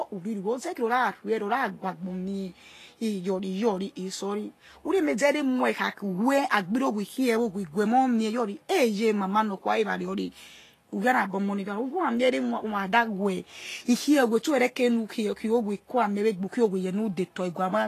wor uru ruze̱ he ro ra rue or ra gua̱ agbor mie he your ri̱ he yor ri khi tsor or ri who re he meze here enemioa who kha weh agbirogho he khie o̱ weh he gue emoh mie he your eyeh mama norkhwa ira re or ri who ya na bi omoh ni vhia who ra mie ere ewa ma kha da weh he khie owe tsou re re ke re nu khie owe he kuwe ameh your egbe who khie owe he yenu detor he gue emoh